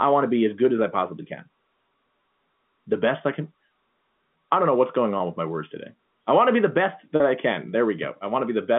I want to be as good as I possibly can. The best I can. I don't know what's going on with my words today. I want to be the best that I can. There we go. I want to be the best